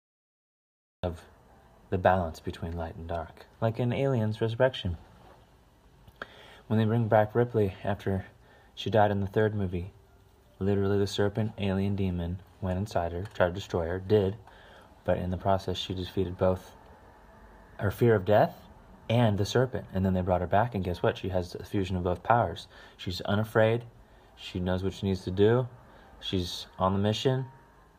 of the balance between light and dark, like in Alien's Resurrection. When they bring back Ripley after she died in the third movie, literally the serpent, alien, demon went inside her, tried to destroy her, did, but in the process, she defeated both her fear of death and the serpent. And then they brought her back, and guess what? She has the fusion of both powers. She's unafraid. She knows what she needs to do. She's on the mission,